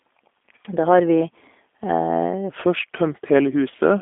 Da har vi først tømt hele huset